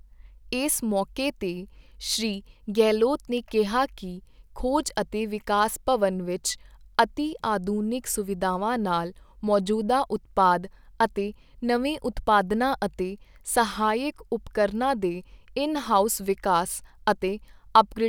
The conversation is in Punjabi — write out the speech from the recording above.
ਇਸ ਮੌਕੇ ਤੇ ਸ਼੍ਰੀ ਗਹਿਲੋਤ ਨੇ ਕਿਹਾ ਕਿ ਖੋਜ ਅਤੇ ਵਿਕਾਸ ਭਵਨ ਵਿੱਚ ਅਤਿ ਆਧੁਨਿਕ ਸੁਵਿਧਾਵਾਂ ਨਾਲ ਮੌਜੂਦਾ ਉਤਪਾਦ ਅਤੇ ਨਵੇਂ ਉਤਪਾਦਨਾਂ ਅਤੇ ਸਹਾਇਕ ਉਪਕਰਨਾਂ ਦੇ ਇਨ ਹਾਊਸ ਵਿਕਾਸ ਅਤੇ